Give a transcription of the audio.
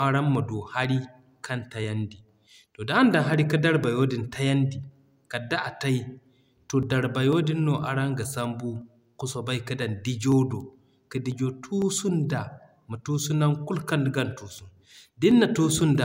araŋ ma du hari kan tayandi. To da araŋ dan hari ka Darbayo din tayandi kal day a tey, to Darbayo din no araŋ ga sambu ka soobay ka dan Dijo do ka Dijo tuusu nda. Ma tuusu nan kulu kaŋ ni gan tuusu. Din na tuusu nda,